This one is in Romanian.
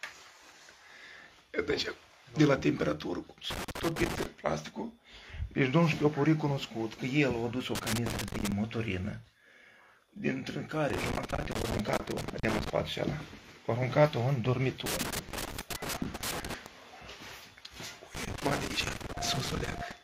Deci, de la temperatură, cum s-a topit plasticul. Deci domnul Șchiopo recunoscut că el a dus o canistră de motorină, dintre care jumătate a aruncat-o, vedem în spate și ala, a aruncat-o în dormitor. Badejat, Sunsuleac.